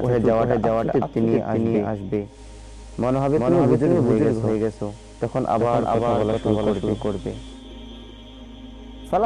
কাছে চুপ হয়ে যাওয়াটা আত্মতৃপ্তি নিয়ে আসবে মনে হবে তুমি বুজুর্গ হয়ে গেছো তখন আবার কথা বলা শুরু করবে